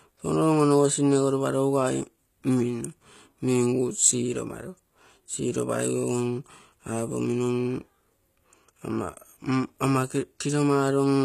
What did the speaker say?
touno on-onogosi nnegu ropa lougai minno, minegu siromaro, siromaipigu egu apomino ama kiromaro